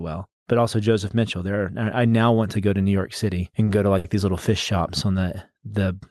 well but also Joseph Mitchell. There, are, I now want to go to New York City and go to like these little fish shops on the the